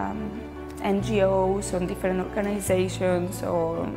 um, NGOs, on different organizations, or